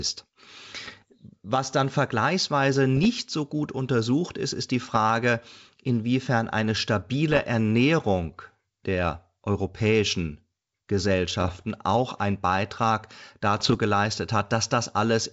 ist. Was dann vergleichsweise nicht so gut untersucht ist, ist die Frage, inwiefern eine stabile Ernährung der europäischen Gesellschaften auch ein Beitrag dazu geleistet hat, dass das alles